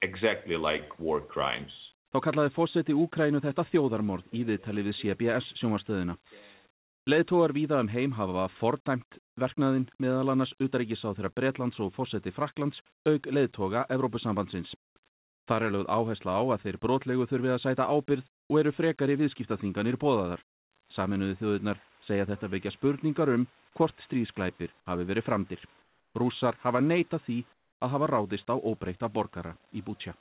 exactly like war crimes. Þá kallaði fórseti Úkrænu þetta þjóðarmorð í viðtalið við CBS sjónvastöðina. Leðtóar víða um heim hafa fordæmt verknaðinn meðal annars utaríkisáþra Breitlands og fórseti Fraklands auk leðtóga Evrópusambandsins. Þar er lögð áhersla á að þeir brotlegu þurfið að sæta ábyrð og eru frekar í viðskiptaþvinganir bóðaðar. Saminuði þjóðurnar segja þetta vekja spurningar um hvort stríðsklæpir hafi verið framdir. Rússar hafa neita því að hafa ráðist á óbreyta borgara í Bútsja.